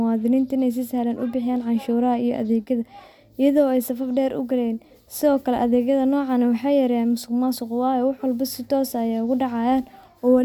muwadininta iney si sahlan u bixiyaan canshuraha iyo adeegyada ,iyadoo ay safaf dheer u gali. Sidokale adegyada nocaan eh waxey yareyaan masumasuqa wayo wax walbo si toos eh ayey ugu dhacayaan oo